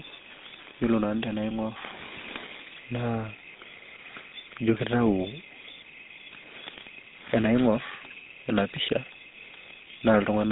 ,yiolo nanu tenaingor ijo kitayu tenaingor ena pisha naa ltunganak